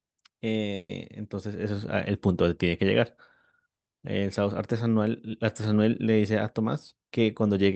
eh, entonces eso es ah, el punto donde tiene que llegar. El Saus artesanal, artesanal le dice a Tomás que cuando llegue